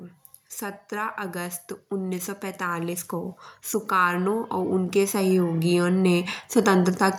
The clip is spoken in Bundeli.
सत्रह अगस्त उन्नीस सौ पैंतालीस को सुकर्णो और उनके सहयोगियों ने स्वतंत्रता